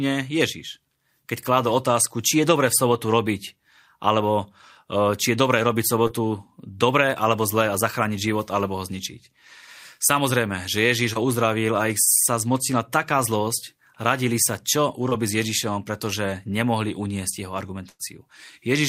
Ježiš. Keď kládol otázku, či je dobre v sobotu robiť, alebo e, či je dobré robiť sobotu dobre alebo zle a zachrániť život alebo ho zničiť. Samozrejme, že Ježiš ho uzdravil a ich sa zmocnila taká zlosť, radili sa, čo urobiť s Ježišom, pretože nemohli uniesť jeho argumentáciu. Ježiš